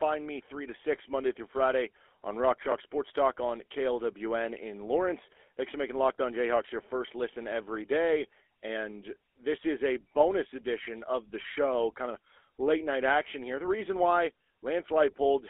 find me 3 to 6 Monday through Friday on Rock Chalk Sports Talk on KLWN in Lawrence. Thanks for making Locked On Jayhawks your first listen every day. And this is a bonus edition of the show, kind of late night action here. The reason why Lance Leipold